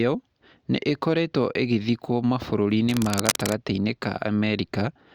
ĩyo, nĩ ĩkoretwo ĩgĩthikwo mabũrũri-inĩ ma gatagatĩ-inĩ ka Amerika